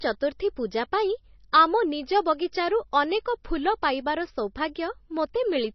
ଚତୁର୍ଥୀ ପୂଜା ପାଇଁ ଆମ ନିଜ ବଗିଚାରୁ ଅନେକ ଫୁଲ ପାଇବାର ସୌଭାଗ୍ୟ ମୋତେ